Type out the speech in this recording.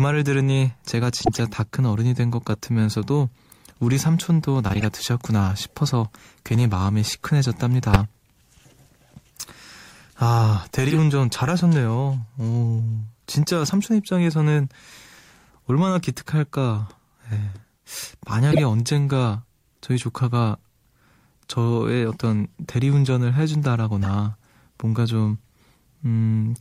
말을 들으니 제가 진짜 다 큰 어른이 된 것 같으면서도 우리 삼촌도 나이가 드셨구나 싶어서 괜히 마음이 시큰해졌답니다. 아, 대리운전 잘하셨네요. 오, 진짜 삼촌 입장에서는 얼마나 기특할까. 예. 만약에 언젠가 저희 조카가 저의 어떤 대리운전을 해준다라거나 뭔가 좀 음,